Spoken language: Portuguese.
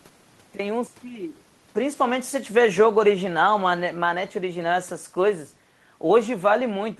Tem uns que, principalmente se você tiver jogo original, mane- manete original, essas coisas, hoje vale muito,